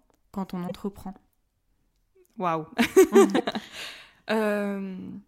quand on entreprend Waouh mm. euh,